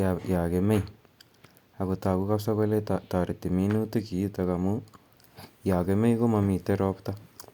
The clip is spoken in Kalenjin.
ya kemei. Ako tagu kapsa kole tareti minutik kiitok amu ya kemei ko mamitei ropta